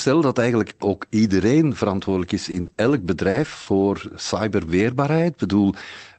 stellen dat eigenlijk ook iedereen verantwoordelijk is in elk bedrijf voor cyberweerbaarheid? Ik bedoel,